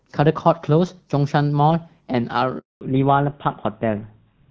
Caldecott Close Zhongshan Mall and Aliwal Park Hotel